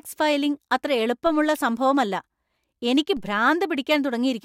Filing അത്ര എളുപ്പമുള്ള സംഭവമല്ല , എനിക്ക് ഭ്രാന്ത് പിടിക്കാൻ തുടങ്ങിയിരിക്കുന്നു!